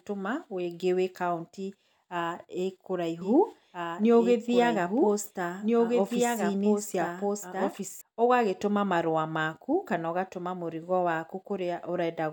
wagĩtũma rĩngĩ wĩ kauntĩ ĩĩ kũraihu, nĩ ũgĩthiaga Posta wabici-inĩ cia Posta ũgagĩtũma marũa maku kana ũgatũma mũrigo wakũ kũrĩa ũrenda